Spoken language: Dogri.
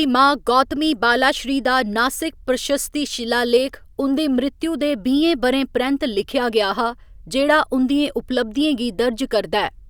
मां गौतमी बालाश्री दा नासिक प्रशस्ति शिलालेख, उं'दी मृतु दे बीहें ब'रें परैंत्त लिखेआ गेआ हा जेह्‌‌ड़ा उं'दियें उपलब्धियें गी दर्ज करदा ऐ।